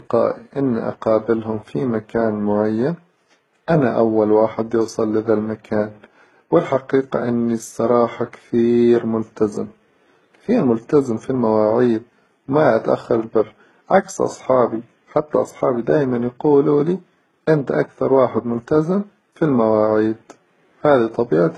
إن أقابلهم في مكان معين، أنا أول واحد يوصل لذا المكان، والحقيقة إني الصراحة كثير ملتزم كثير ملتزم في المواعيد وما أتأخر البر عكس أصحابي حتى أصحابي دايما يقولوا لي إنت أكثر واحد ملتزم في المواعيد، هذي طبيعة